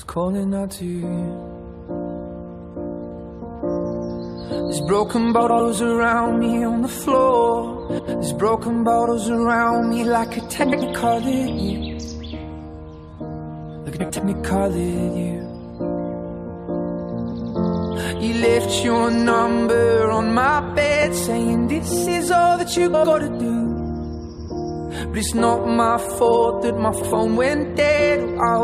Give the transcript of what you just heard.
calling out to you. There's broken bottles around me on the floor. There's broken bottles around me like a technicolor you. Like a technicolor you. You left your number on my this is all that you gotta do But it's not my fault that my phone went dead I'll